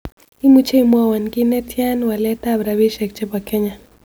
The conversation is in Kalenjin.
Imuche imwowon kiit netian waletab rabisiek chebo kenya